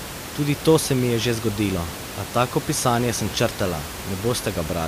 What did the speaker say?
Tudi to se mi je že zgodilo, a tako pisanje sem črtala, ne boste ga